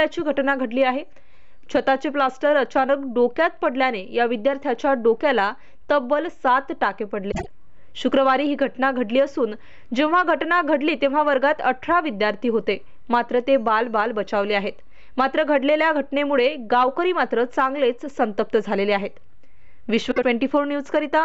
फुटल्याची घटना घडली आहे छताचे प्लास्टर अचानक डोक्यात पडल्याने या विद्यार्थ्याच्या डोक्याला तब्बल सात टाके पडलेत शुक्रवारी ही घटना घडली असून जेव्हा घटना घडली तेव्हा वर्गात अठरा विद्यार्थी होते मात्र ते बाल बाल बचावले आहेत मात्र घडलेल्या घटनेमुळे गावकरी मात्र चांगलेच संतप्त झालेले आहेत विश्व ट्वेंटी फोर न्यूज